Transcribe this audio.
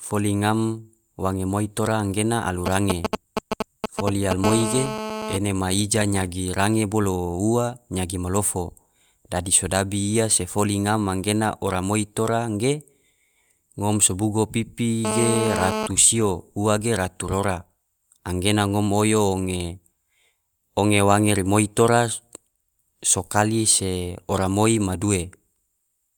foli ngam wange moi tora alu range, foli alumoi ge ena ma ija nyagi range bolo ua nyagi malofo, dadi sodabi iya se foli ngam anggena ora moi tora ge ngom sobugo pipi ge ratu sio ua ge ratu rora, anggena ngom oyo onge wange rimoi tora so kali se ora moi ma due.